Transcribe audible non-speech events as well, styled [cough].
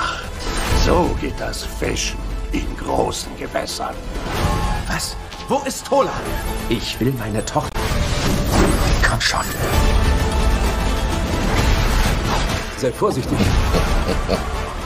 So geht das Fischen in großen Gewässern. Was? Wo ist Tola? Ich will meine Tochter. Komm schon. Sei vorsichtig. [laughs]